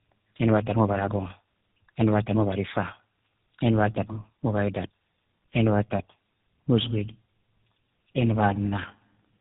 ẹnɨp atad ma ubaidad, enɨp